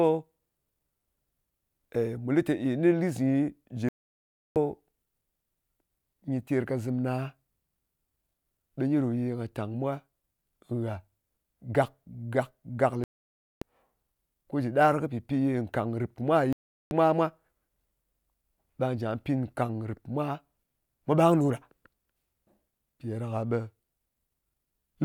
mù lɨ tè, èy, nɨ lɨs nyi, jɨ nyɨ terkazɨm na, ɓe nyi ɗo yè nga tàng mwa ngha gàk, gàk, gàk, gàk le Ko jɨ ɗar kɨ pɨpi ye nkàng nrɨp kɨ mwa mwa mwā. Ɓa njà pin nkàng kɨ rɨp kɨ mwa mwā ɓang ɗo ɗa. Mpì ɗa ɗak-a ɓe